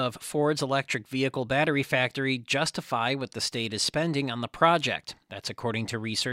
of Ford's electric vehicle battery factory justify what the state is spending on the project. That's according to research